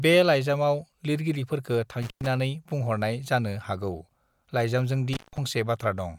बे लाइजामआव लिरगिरिफोरखो थांखिनाने बुंहरनाय जानो हागौ लाइजामजोंदी फंसे बाथ्रा दं